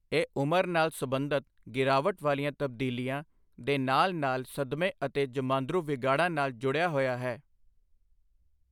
ਇਹ ਉਮਰ ਨਾਲ ਸਬੰਧਤ ਗਿਰਾਵਟ ਵਾਲੀਆਂ ਤਬਦੀਲੀਆਂ ਦੇ ਨਾਲ ਨਾਲ ਸਦਮੇ ਅਤੇ ਜਮਾਂਦਰੂ ਵਿਗਾੜਾਂ ਨਾਲ ਜੁੜਿਆ ਹੋਇਆ ਹੈ।